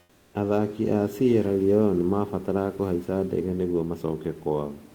Athaki a Sierra leone maabataraga kũhaica ndege nĩguo macoke kwao.